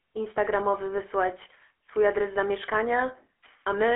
instagramowy wysłać swój adres zamieszkania, a my